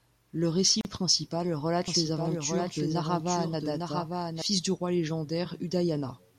Le récit principal relate les aventures de Naravahanadatta, fils du roi légendaire Udayana.